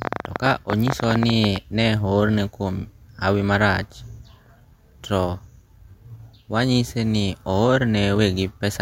To ka onyisowa ni ne o or ne kuom hawi marach to wanyise ni o or ne wegi pesane